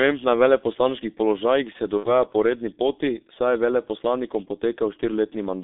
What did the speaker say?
sprememb na veleposlaniških položajih se dogaja po redni poti, saj je veleposlanikom potekel štiriletni